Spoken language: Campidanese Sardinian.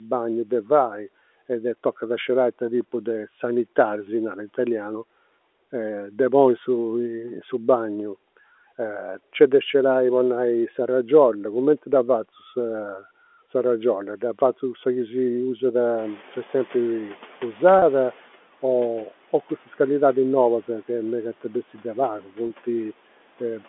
bagnu de fai e tocat a scerai ita tipu de sanitari, si narat in italianu, de ponni in su in su bagnu. Nc'est de scerai, po nai, sa cragiolla, cumenti dda fatzu sa sa cragiolla, dda fatzu cussa chi si usat s'est sempri usada o o cussas calidadis nobas che megant a bessiri de pagu, funt